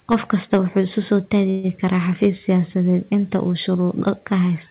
Qof kastaa wuxuu isu soo taagi karaa xafiis siyaasadeed inta uu shuruudo ka haysto.